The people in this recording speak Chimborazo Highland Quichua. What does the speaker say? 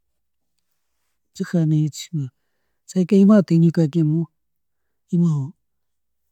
Chi jani, chija chayka imatik ñukaka ima, ima